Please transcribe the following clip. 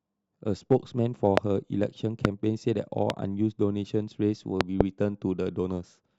a spokesman for her election campaign said that all unused donations raised will be returned to the donors